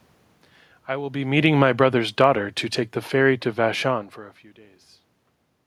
I will be meeting my brother's daughter to take the ferry to Vashon for a few days.